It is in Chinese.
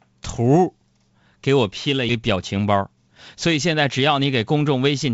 图，给我 P 了一表情包。所以现在，只要你给公众微信